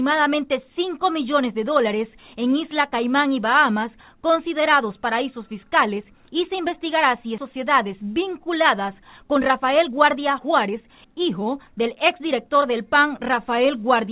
aproximadamente 5 millones de dólares en Isla Caimán y Bahamas, considerados paraísos fiscales, y se investigará si sociedades vinculadas con Rafael Guardia Juárez, hijo del exdirector del PAN Rafael Guardia